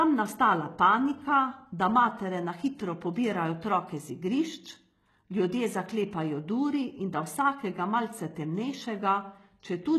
tam nastala panika, da matere na hitro pobirajo otroke z igrišč, ljudje zaklepajo duri in da vsakega malce temnejšega, četudi